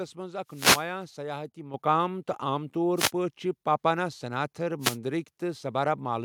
منٛز اکھ نُمایا سَیاحتی مُقام تہٕ عام طور پٲٹھۍ چھِ پاپاناسناتھر مندرٕک تہٕ سبارِمالا